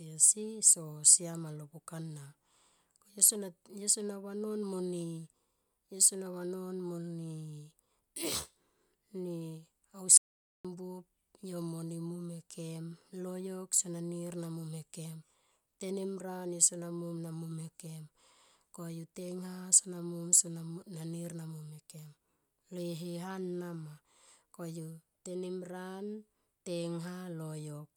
asiasi so siam a lo pukana ko yo yo so na vanon mone yosona vanon mone. ne ausi buop yo mone momhe kem loyok so na nir na momhe kem tenimran yo sona mom na mom he kem koyu tenimran tengha loyok.